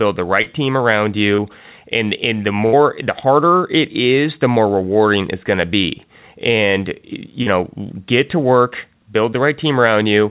build the right team around you and and the more the harder it is the more rewarding it's going to be and you know get to work build the right team around you